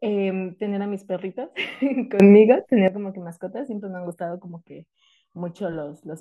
eh, tener a mis perritos conmigo, tener como que mascotas, siempre me han gustado como que mucho los, los